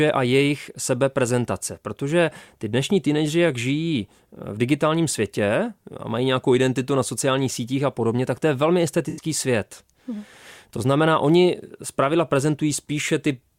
a jejich sebeprezentace, protože ty dnešní teenagery, jak žijí eh, v digitálním světě a mají nějakou identitu na sociálních sítích a podobně, tak to je velmi estetický svět. Mm-hmm. To znamená, oni zpravidla prezentují spíše ty